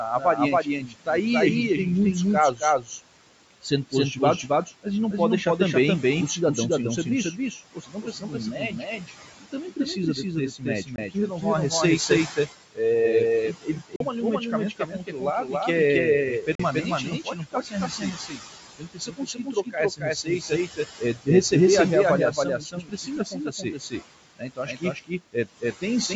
a variante está aí, a gente tem muitos casos sendo positivados, mas a gente não pode deixar também o cidadão sem o serviço. O cidadão precisa de um médico, ele também precisa de ter esse médico, ele precisa renovar uma receita. É, ele, ele, toma ali um medicamento que é controlado e que é, é permanente, ele não pode ficar sem a receita. Então ele precisa conseguir trocar essa receita, é, receber a reavaliação, isso, isso precisa acontecer. Né? Então acho que é, tem sim